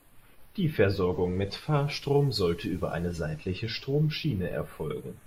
Die Versorgung mit Fahrstrom sollte über eine seitliche Stromschiene erfolgen.